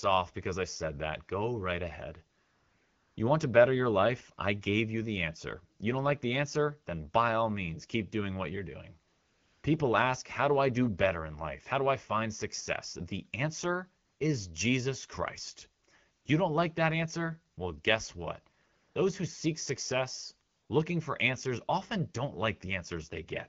off because I said that, go right ahead. You want to better your life? I gave you the answer. You don't like the answer? Then by all means, keep doing what you're doing. People ask, How do I do better in life? How do I find success? The answer is Jesus Christ. You don't like that answer? Well, guess what? Those who seek success, looking for answers, often don't like the answers they get.